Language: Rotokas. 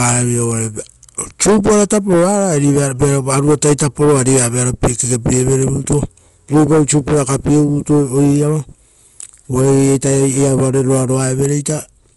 raveira, uvare su supu ara tapo varao ari arua taii taporo ari eva vearo pie kekepie vere rutu. Uvuipau supua rakapieu rutu oira iava, uvare eirata evoa re roaroa evere ita